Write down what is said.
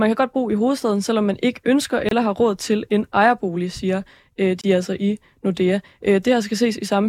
man kan godt bo i hovedstaden, selvom man ikke ønsker eller har råd til en ejerbolig, siger øh, de altså i Nordea. Øh, det her skal ses i sammenhæng